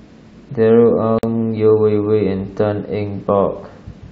Darrell Ang Yeo Wei Wei and Tan Eng Bock